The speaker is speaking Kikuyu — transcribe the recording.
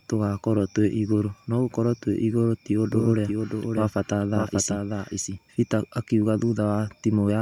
nĩtũgakorwo twe igũrũ no gũkũrwo twe igũrũ ti ũndũ ũria we fata tĥa ĩci,"peter akiuga thutha wa timu